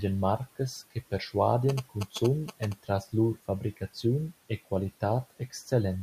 marcas che perschuadien cunzun entras lur fabricaziun e qualitad excellenta.